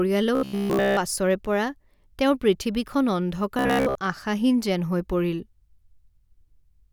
পৰিয়ালক হেৰুওৱাৰ পাছৰে পৰা তেওঁৰ পৃথিৱীখন অন্ধকাৰ আৰু আশাহীন যেন হৈ পৰিল।